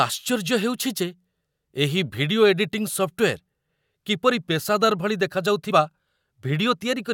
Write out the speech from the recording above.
ଆଶ୍ଚର୍ଯ୍ୟ ହେଉଛି ଯେ ଏହି ଭିଡିଓ ଏଡିଟିଙ୍ଗ୍ ସଫ୍ଟୱେର୍ କିପରି ପେସାଦାର ଭଳି ଦେଖାଯାଉଥିବା ଭିଡିଓ ତିଆରି